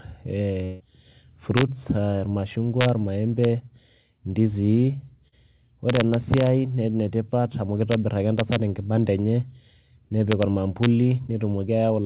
ee fruits a irmashung'wa, irmaembe, ndizii. Ore ena siai naa ene tipat amu kitobir ake entaat enkibanda enye nepik ormambuli, netumoki ayau